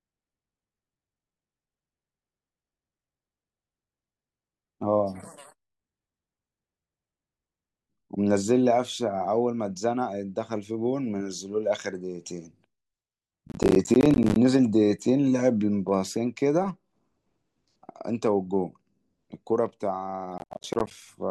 اه ومنزل لي قفشة أول ما اتزنق دخل في جون منزلوا لي آخر دقيقتين دقيقتين نزل دقيقتين لعب باصين كده انت والجون الكرة بتاع أشرف